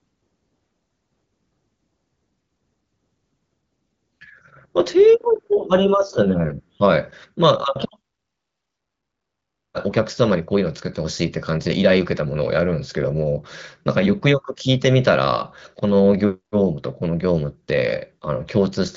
まあ、定額もありますね。はい。まお客様にこういうのを作ってほしいって感じで依頼受けたものをやるんですけども、なんかよくよく聞いてみたら、この業務とこの業務って、あの、共通し